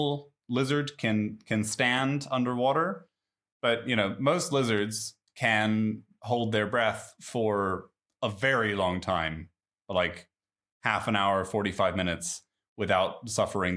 lizard can can stand underwater, but you know most lizards can hold their breath for a very long time, like half an hour, forty five minutes, without suffering